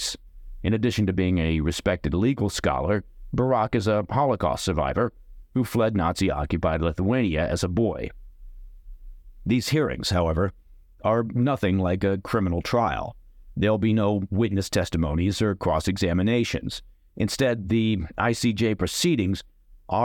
In addition to being a respected legal scholar, Barak is a Holocaust survivor who fled Nazi occupied Lithuania as a boy. These hearings, however, are nothing like a criminal trial. There'll be no witness testimonies or cross examinations. Instead, the ICJ proceedings